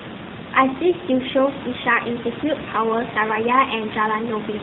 I Seas Yusof Ishak Institute Power Seraya and Jalan Novena